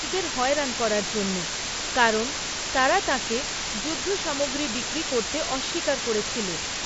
হয়রান করার জন্য কারণ তারা তাঁকে যুদ্ধসামগ্রী বিক্রি করতে অস্বীকার করেছিল,